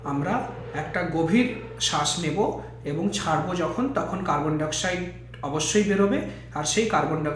আমরা একটা গভীর শ্বাস নেব এবং ছাড়বো যখন তখন কার্বন ডাইঅক্সাইড অবশ্যই বেরোবে আর সেই কার্বন